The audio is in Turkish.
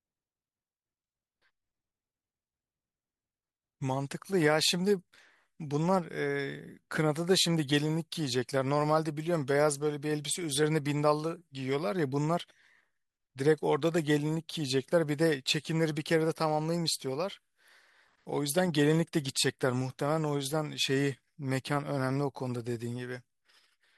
Mantıklı ya şimdi Bunlar e, kınada da şimdi gelinlik giyecekler. Normalde biliyorum beyaz böyle bir elbise üzerine bindallı giyiyorlar ya bunlar direkt orada da gelinlik giyecekler. Bir de çekimleri bir kere de tamamlayayım istiyorlar. O yüzden gelinlik de gidecekler muhtemelen. O yüzden şeyi mekan önemli o konuda dediğin gibi.